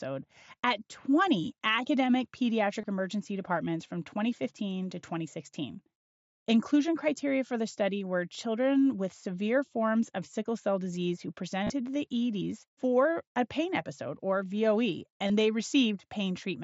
at 20 academic pediatric emergency departments from 2015 to 2016. Inclusion criteria for the study were children with severe forms of sickle cell disease who presented to the EDs for a pain episode or VOE and they received pain treatment.